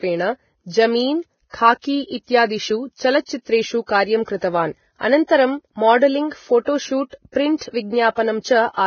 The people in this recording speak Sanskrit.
जमीन, खाकी इत्यादिषु चलच्चित्रेषु कार्यं कृतवान् अनन्तरं मॉडलिंग्, फोटो शूट्, प्रिंट् विज्ञापनं च